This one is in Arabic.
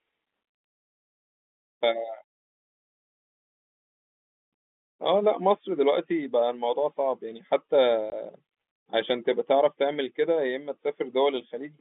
اه لا مصر دلوقتي بقى الموضوع صعب يعني حتى عشان تبقى تعرف تعمل كده يا اما تسافر دول الخليج